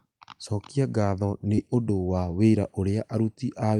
cokia ngatho nĩ ũndũ wa wĩra ũrĩa aruti